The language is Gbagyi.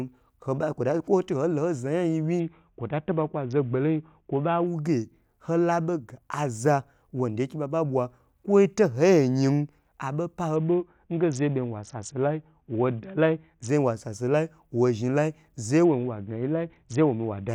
kwote ku to ho lo ho zha yan yin nwi kwo ta taba kwa zo gbolo yi kwo ba woge hobo bo ga aze wonde ike nbaba bwa to ho yin abo paho bo nge zeye bo zhn wasa se layi wo da layi, zeye wa sase layiwo zhin layi zeye woi wa gna yi layi zaye woyi wada